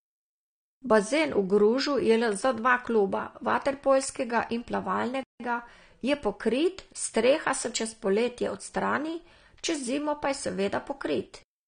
Bazen v Gružu je le za dva kluba, vaterpolskega in plavalnega, je pokrit, streha se čez poletje odstrani, čez zimo pa je seveda pokrit.